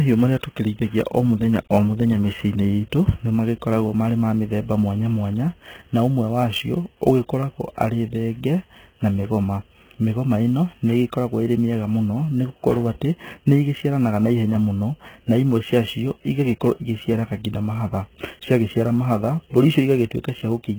mahiũ marĩa tũkĩrĩithagia o mũthenya o mũthenya mĩciĩ-inĩ itũ nĩ magĩkoragwo marĩ ma mĩthemba mwanya mwanya, na ũmwe wacio ũgĩkoragwo arĩ thenge na mĩgoma. Mĩgoma ĩno nĩ ĩkoragwo ĩrĩ mĩega mũno nĩgũkorwo atĩ nĩigĩciaranaga na ihenya mũno na imwe cia cio igagĩkorwo ĩgĩciara nginya mahatha. Ciagĩciara mahatha, mbũri icio cigagĩtũĩka cia gũkĩingĩha